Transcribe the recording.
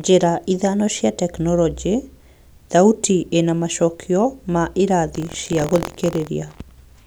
Njĩra ithano cia tekinoronjĩ: Thauti ĩna macokio ma ĩrathi cia gũthikĩrĩria